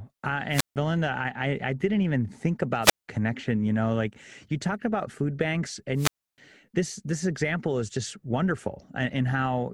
Uh, Valinda, I, I, I, didn't even think about connection. You know, like you talked about food banks, and this this example is just wonderful in how